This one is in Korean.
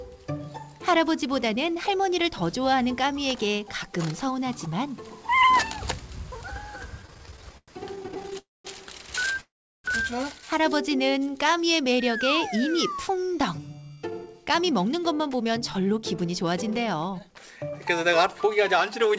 할아버지보다는 할머니를 더 좋아하는 까미에게 가끔은 서운하지만 할아버지는 까미의 매력에 이미 풍덩. 까미 먹는 것만 보면 절로 기분이 좋아진대요. 그래서 내가 고기가 이제 안